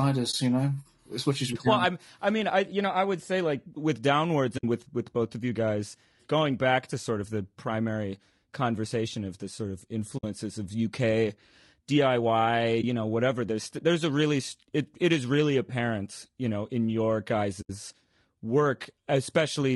outsiders, you know. much what you should. Well, I'm. I mean, I you know, I would say like with downwards and with with both of you guys going back to sort of the primary conversation of the sort of influences of UK DIY, you know, whatever. There's there's a really it it is really apparent, you know, in your guys's work, especially